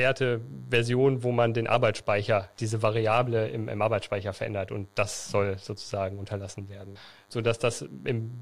erklärte Version, wo man den Arbeitsspeicher, diese Variable im, im Arbeitsspeicher verändert und das soll sozusagen unterlassen werden. Sodass das im